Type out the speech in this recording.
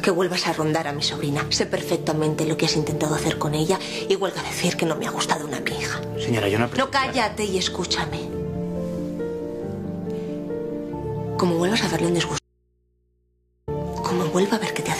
que vuelvas a rondar a mi sobrina. Sé perfectamente lo que has intentado hacer con ella, y vuelvo a decir que no me ha gustado una mi hija. Señora, yo no... No, cállate y escúchame. Como vuelvas a verle un disgusto, como vuelva a ver que te